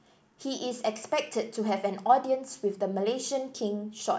he is expected to have an audience with the Malaysian King